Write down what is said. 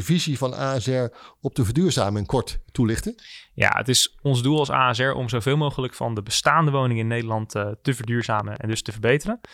visie van ASR op de verduurzaming kort toelichten? Ja, het is ons doel als ASR om zoveel mogelijk van de bestaande woningen in Nederland eh, te verduurzamen en dus te verbeteren.